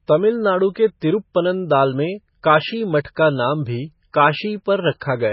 तमिलनाडु के तिरुप्पनन्दाल में काशी मठ का नाम भी काशी पर रखा